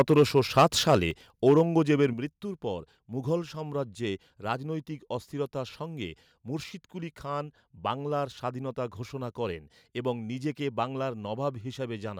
সতেরোশো সাত সালে ঔরঙ্গজেবের মৃত্যুর পর মুঘল সাম্রাজ্যে রাজনৈতিক অস্থিরতার সঙ্গে, মুর্শিদকুলি খান বাংলার স্বাধীনতা ঘোষণা করেন এবং নিজেকে বাংলার নবাব হিসাবে জানান।